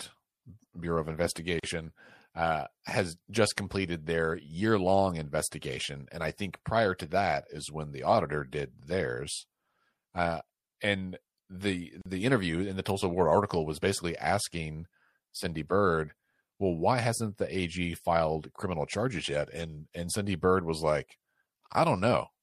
Bureau of Investigation, uh, has just completed their year long investigation. And I think prior to that is when the auditor did theirs. Uh, and the the interview in the Tulsa World article was basically asking Cindy Byrd, well, why hasn't the AG filed criminal charges yet? And and Cindy Byrd was like, I don't know.